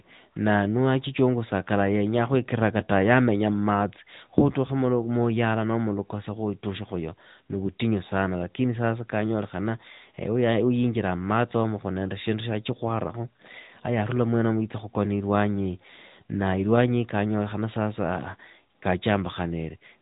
Na nuwachichungusa kalaha yenyakhu ikrak tawe yamenya mmatsi. Khutukhe muluyala noo khulukose khuutukhe khuyo ni vutinyu san lakini sasa kanyolekhana. wayiinjila mmatsiomo khuli na shindu shachikhwarakhu. ayaarula mwenomo yitsa khumenya ilwaniiyi, na ilwanyiyi kanyolekhana sasa kaachiambakhanire,